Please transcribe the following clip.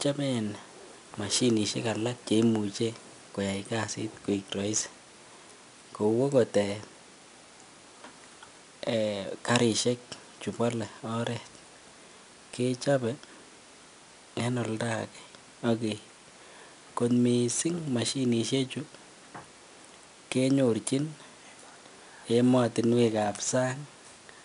elekichoben mashinishek alak cheimuche koyai kasit koik roisi kou okot karrishek chubole oreet kechobe en oldake ak keib, kot mising moshinishechu kenyorchin emeotinwekab sang